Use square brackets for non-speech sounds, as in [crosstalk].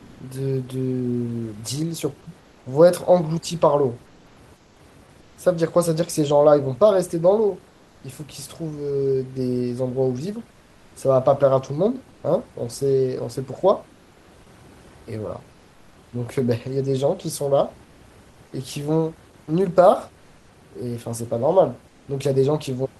de, de- d'îles surtout, vont être englouties par l'eau. Ça veut dire quoi? Ça veut dire que ces gens-là, ils vont pas rester dans l'eau. Il faut qu'ils se trouvent euh, des endroits où vivre. Ça va pas plaire à tout le monde, hein? On sait, on sait pourquoi. Et voilà. Donc, euh, ben, [laughs] il y a des gens qui sont là et qui vont nulle part Et enfin, c'est pas normal. Donc, il y a des gens qui vont